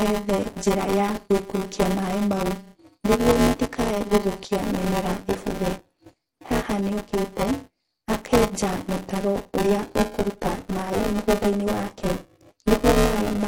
ethe njĩra ya gũikũrũkia maĩ mau, nĩgũo matikae gũthũkia mĩmera ĩbuthe. Haha nĩokĩte akenja mũtaro ũrĩa ũkũruta maĩ mũgũnda-inĩ wake, nĩguo maĩ